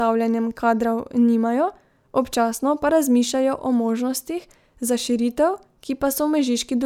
zagotavljanjem kadrov nimajo, občasno pa razmišljajo o možnostih za širitev, ki pa so v Mežiški